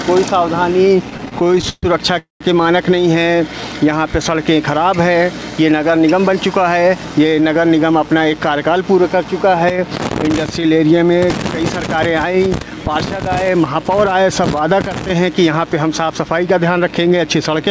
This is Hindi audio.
कोई सावधानी कोई सुरक्षा के मानक नहीं है यहाँ पे सड़कें ख़राब है ये नगर निगम बन चुका है ये नगर निगम अपना एक कार्यकाल पूरा कर चुका है इंडस्ट्रियल एरिया में कई सरकारें आई पार्षद आए महापौर आए सब वादा करते हैं कि यहाँ पे हम साफ़ सफाई का ध्यान रखेंगे अच्छी सड़कें